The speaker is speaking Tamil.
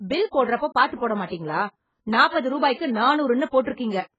பில் போடறப்போ பாத்து போட மாட்டேங்களா... நாப்பது ரூபாய்க்கு, நானூறுன்னு போட்ருக்கீங்க...